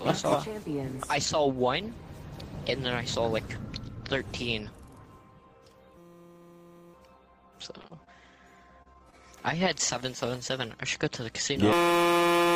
I saw. Champions. I saw one, and then I saw like 13 I had seven seven seven. I should go to the casino.